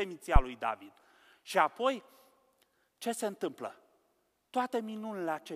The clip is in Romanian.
seminția lui David. Și apoi, ce se întâmplă? Toate minunile